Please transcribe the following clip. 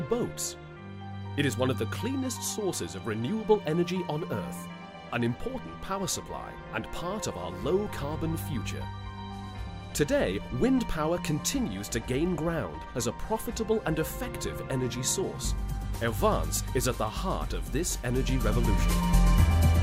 boats. It is one of the cleanest sources of renewable energy on Earth, an important power supply and part of our low-carbon future. Today, wind power continues to gain ground as a profitable and effective energy source. Evance is at the heart of this energy revolution.